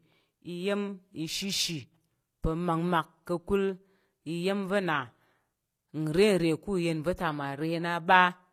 iya̱m shishi pa̱ makmak ka̱kul iya̱m va na nrere ku yen və ta ma re na ɓa